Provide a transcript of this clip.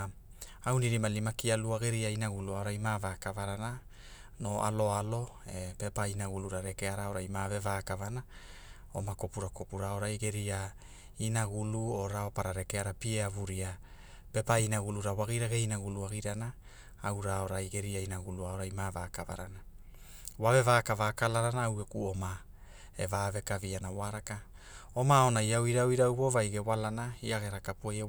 aunilima kia lua geriai inagulu aorai ma vakavarana, no alo alo e pepa inagulura rekeara aora ma ve vakavana, oma kopura kopura aorai geriainagulu o raopara rekea ra pie avu ria, pepa inagulur wagira ge magulu agirana, aura aorai geria inagulu aurai ma vakavarana wa ve vakava a kalarana au geku oma e va vekaviana wo vagi ge walana ia gera kupu ai e